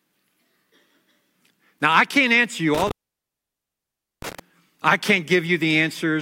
Now, I can't answer you I can't give you the answers